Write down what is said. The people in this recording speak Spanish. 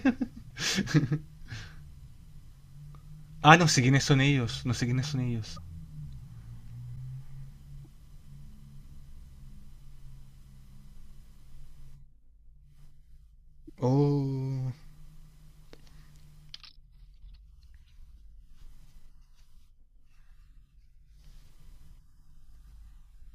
Ah, no sé quiénes son ellos. No sé quiénes son ellos. Oh.